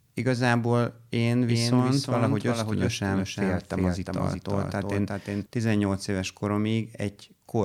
Igazából én viszont valahogy ösztönösen féltem az italtól, tehát én 18 éves koromig egy korty